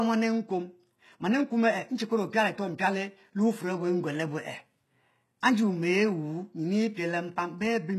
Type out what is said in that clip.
muan enkuom muam enkuom enchikper opia areto opiale le wufuor abu juen anue enfimom ewu nyin epie le mpam nyin e